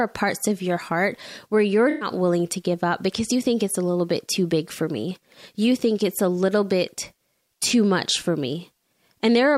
are parts of your heart where you're not willing to give up because you think it's a little bit too big for me. You think it's a little bit too much for me. And there are,